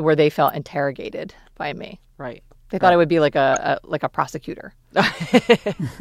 where they felt interrogated by me. Right. They thought right. I would be like a, a like a prosecutor.